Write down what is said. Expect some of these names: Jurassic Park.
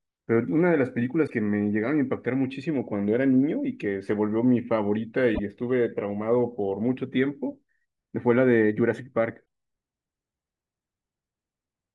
pero una de las películas que me llegaron a impactar muchísimo cuando era niño y que se volvió mi favorita y estuve traumado por mucho tiempo, fue la de Jurassic Park.